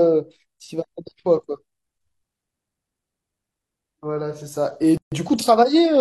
euh, t'y vas pas deux fois, quoi. Voilà, c'est ça. Et du coup, travailler